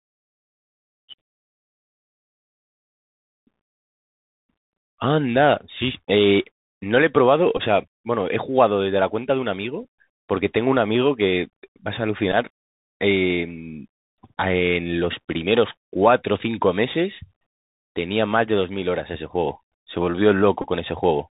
Anda, sí, eh, no le he probado, o sea, bueno, he jugado desde la cuenta de un amigo, porque tengo un amigo que vas a alucinar eh, en los primeros cuatro o cinco meses Tenía más de 2.000 horas ese juego. Se volvió loco con ese juego.